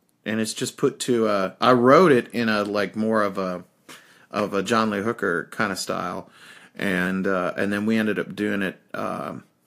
and it's just put to a. I wrote it in a like more of a, of a John Lee Hooker kind of style, and uh, and then we ended up doing it. Um,